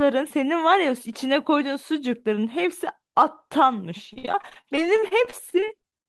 senin var ya içine koyduğun sucukların hepsi attanmış ya. Benim hepsi